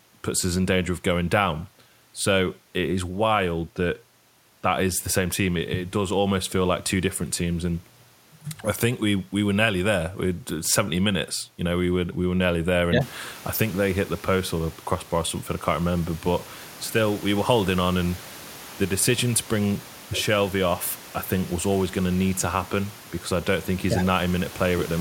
puts us in danger of going down. So it is wild that that is the same team. It, it does almost feel like two different teams, and I think we we were nearly there. We seventy minutes. You know, we were we were nearly there, and yeah. I think they hit the post or the crossbar or something. I can't remember, but still, we were holding on, and the decision to bring Shelvey off, I think, was always going to need to happen because I don't think he's yeah. a 90 minute player at the